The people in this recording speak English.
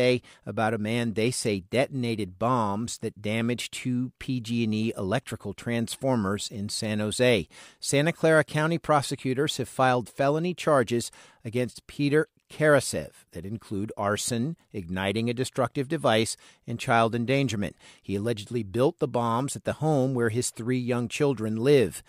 about a man they say detonated bombs that damaged two PG&E electrical transformers in San Jose. Santa Clara County prosecutors have filed felony charges against Peter Karasev that include arson, igniting a destructive device, and child endangerment. He allegedly built the bombs at the home where his three young children live.